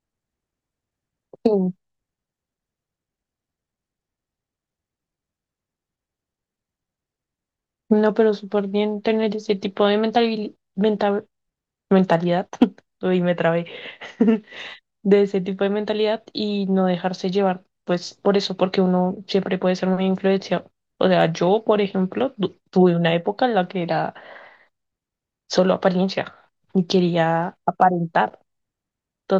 Sí. No, pero súper bien tener ese tipo de mentali- menta- mentalidad. Uy, me trabé. de ese tipo de mentalidad y no dejarse llevar, pues por eso, porque uno siempre puede ser muy influenciado. O sea, yo, por ejemplo, tu- tuve una época en la que era solo apariencia y quería aparentar